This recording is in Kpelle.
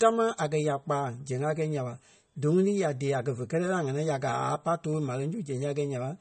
támaa a kɛ̀ ya kpàaŋ zɛŋ a kɛi nya ɓa dou ŋuŋ tí ya dée a kɛ̀ fe kɛtɛ tí a ŋánaa ya gaa a pai too m̀áleŋ su zɛŋ ya gɛi nya ɓa,